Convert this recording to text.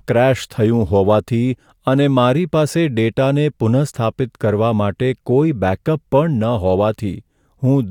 crash થયું હોવાથી અને મારી પાસે ડેટાને પુનઃસ્થાપિત કરવા માટે કોઈ બેકઅપ પણ ન હોવાથી હું